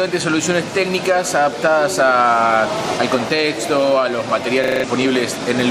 soluciones técnicas adaptadas al contexto, a los materiales disponibles en el